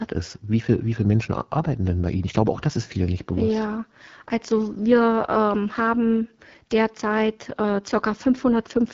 Stadt ist. Wie, viel, wie viele Menschen arbeiten denn bei Ihnen? Ich glaube, auch das ist vielen nicht bewusst. Ja, also wir ähm, haben derzeit äh, ca. 550